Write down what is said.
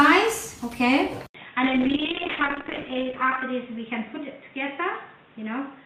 size okay and then we have to put it after this we can put it together you know as